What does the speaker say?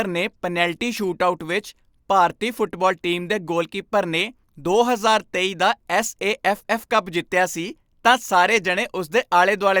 ਨੇ penalty shootout ਵਿੱਚ ਭਾਰਤੀ ਫੁੱਟਬਾਲ ਟੀਮ ਦੇ ਗੋਲਕੀਪਰ ਨੇ ਦੋ ਹਜ਼ਾਰ ਤੇਈ ਦਾ S A F F cup ਜਿੱਤਿਆ ਸੀ, ਤਾਂ ਸਾਰੇ ਜਣੇ ਉਸ ਦੇ ਆਲੇ ਦੁਆਲੇ